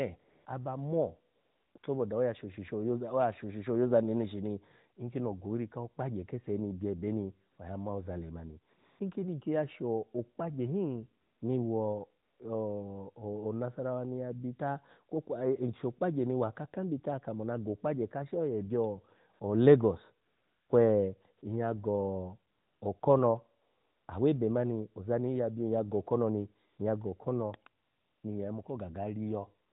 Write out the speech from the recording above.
aba mo sobo da oya shoshi sho yoza meneshi ni nkini ogo iri ko okpagye kese bye ebeni, oya ma awoza hemani. Nkini nki ya sho okpagye hin ni wo o-o onasarawa ni ya bita kwo kwa nyya sho okpagye ni wa akaka hin bita kamona go okpagye kasha oye byo o legos kwe nyya go okono awebe mani ozani ya byan ya go okono ni ayya ga okono ni nyya yimu koga riyo.